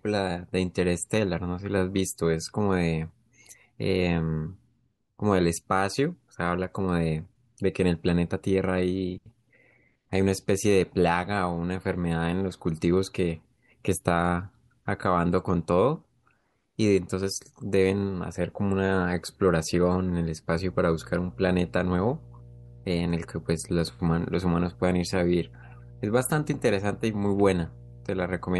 película de Interstellar, no sé si la has visto, es como de, em, como del espacio, o sea, habla como de, de que en el planeta Tierra hay, hay una especie de plaga o una enfermedad en los cultivos que, que está acabando con todo. Y entonces deben hacer como una exploración en el espacio para buscar un planeta nuevo en el que pues los human- los humanos puedan irse a vivir. Es bastante interesante y muy buena. Te la recomiendo